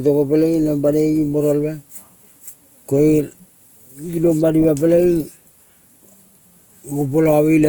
itogo peleing neng banoi gimboralve koing ginong banima peleing gompolave